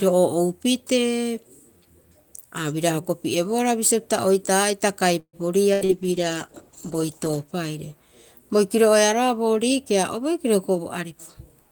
oupitee, a bira hokopi'ebohara bisio pita oitaa'ita kai boriari bira boitoopaire. Boikiro oeea roga'a boori keha o boikiro hioko'i bo aripu.